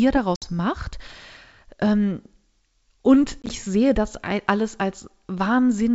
ihr daraus macht. Ähm, und ich sehe das alles als wahnsinnige